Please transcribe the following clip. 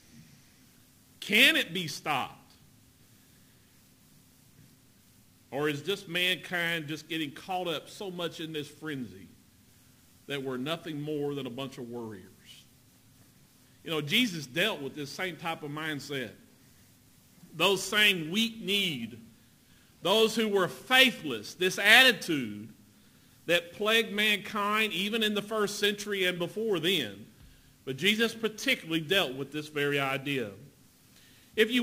Can it be stopped? Or is just mankind just getting caught up so much in this frenzy that we're nothing more than a bunch of worriers? You know, Jesus dealt with this same type of mindset. Those same weak need, those who were faithless, this attitude that plagued mankind even in the first century and before then. But Jesus particularly dealt with this very idea. If you